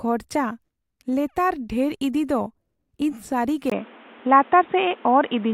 ᱠᱷᱚᱨᱪᱟ ᱞᱮᱛᱟᱲ ᱰᱷᱮᱨ ᱤᱫᱤ ᱫᱚ ᱤᱧ ᱥᱟᱹᱨᱤᱜᱮ ᱞᱟᱛᱟᱨ ᱥᱮᱡᱽᱼᱮ ᱚᱨ ᱤᱫᱤᱧ